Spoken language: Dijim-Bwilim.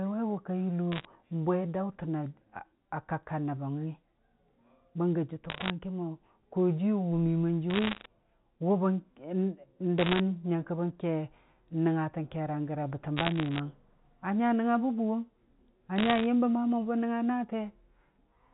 waiwʊ ka yullo bwe daʊtəna a- akak ka nəbbəng- ngi, bəngngə jʊtə kwang ki mo, koojiiyu wumimən jʊwi wʊ bən- n- dəmən nyəngkə bən ke, n'nəngngatən keerang gə ra bətəm ba miyəməngi a nya nəngnga bə buuwong, a nya yəmbə ma me bən nəngngga naate,